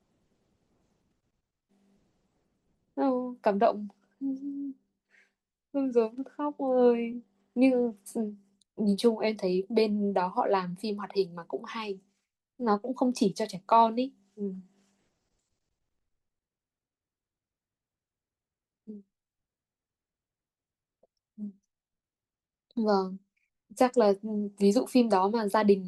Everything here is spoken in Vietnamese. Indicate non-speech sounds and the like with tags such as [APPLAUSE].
Ồ, cảm động [LAUGHS] rưng rưng khóc ơi như ừ, nhìn chung em thấy bên đó họ làm phim hoạt hình mà cũng hay nó cũng không chỉ cho trẻ con ý ừ. ừ, ừ. ừ. vâng chắc là ừ, ví dụ phim đó mà gia đình